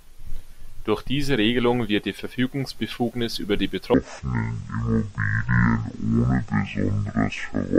Durch diese Regelung wird die Verfügungsbefugnis über die betroffenen Immobilien ohne besonderes